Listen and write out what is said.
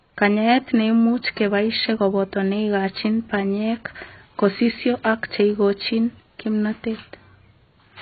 Kanyaet neimuch kebaishee kobotoo neikachiin panyeek kosisyo ak cheikochiin kimnotet